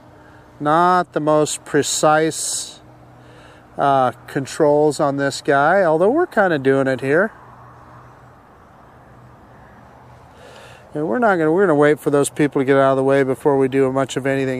Not the most precise uh, controls on this guy, although we're kind of doing it here. And we're not going to, we're going to wait for those people to get out of the way before we do much of anything